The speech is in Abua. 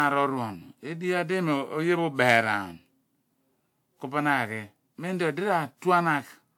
oruonu edighi idi oye pho ubeiaan ku po na aghi mam di odi ra tuanagh